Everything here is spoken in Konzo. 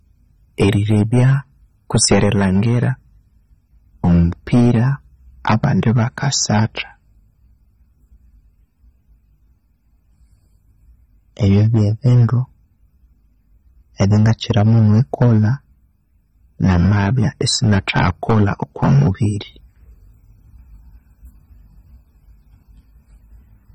erilhebya kutse erilhangira omupira abandu kubakasatha ebyo bye bindu ebyangakiramunu erikolha namabya isangathayakolha okwa mubiri.